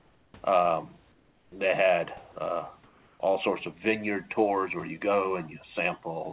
Um, they had uh, all sorts of vineyard tours where you go and you sample